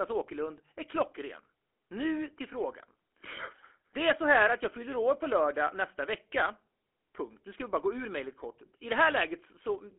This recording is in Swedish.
Åkerlund är klockren. Nu till frågan. Det är så här att jag fyller år på lördag nästa vecka. Punkt. Nu ska vi bara gå ur mejlet kort. I det här läget så,